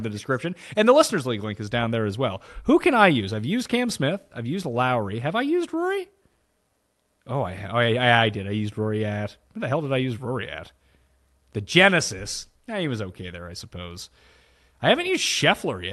the description. And the Listeners League link is down there as well. Who can I use? I've used Cam Smith. I've used Lowry. Have I used Rory? Oh, I, I, I did. I used Rory at. Where the hell did I use Rory at? The Genesis. Yeah, he was okay there, I suppose. I haven't used Scheffler